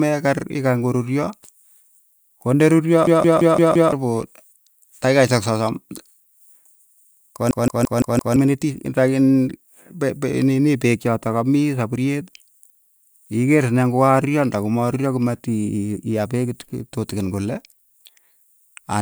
me keer ikany koruryo ko nde ruryo karipu taikaishek sosom, ko minitish takin pe- pe nini peek chotok ka mii sapuryet yeikeer ine ng'o kakoruryo nda ko ma ruryo koma tii- i- iia peek kit tutikin kole